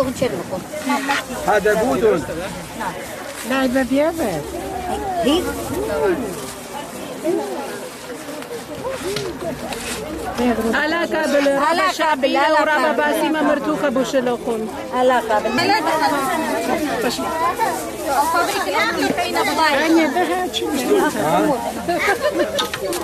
نشرمكم هذا جودون لا يبقى بيابه على قابل على شعبية وربا باسمة مرتوخة ما الا قبل